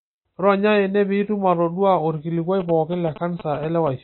Ronya ene pee itum atodua olkilikua pookin le kansa elewaisho.